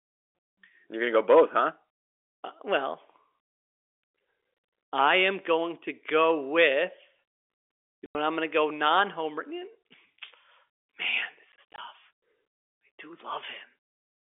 You're going to go both, huh? Uh, well, I am going to go with you I'm going to go non-homer. Man, do love him.